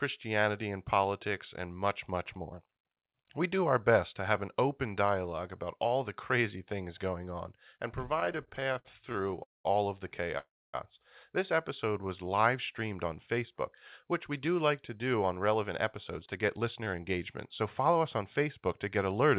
Christianity and politics, and much, much more. We do our best to have an open dialogue about all the crazy things going on and provide a path through all of the chaos. This episode was live streamed on Facebook, which we do like to do on relevant episodes to get listener engagement, so follow us on Facebook to get alerted